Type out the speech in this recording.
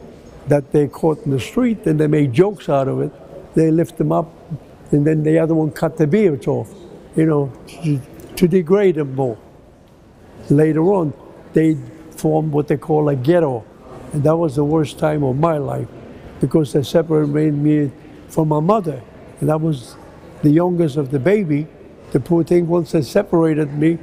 that they caught in the street and they made jokes out of it, they lift them up and then the other one cut the beards off, you know, to, to degrade them more. Later on, they formed what they call a ghetto. And that was the worst time of my life because they separated me from my mother. And I was the youngest of the baby. The poor thing, once they separated me